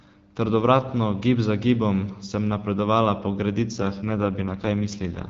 Trdovratno, gib za gibom, sem napredovala po gredicah, ne da bi na kaj mislila.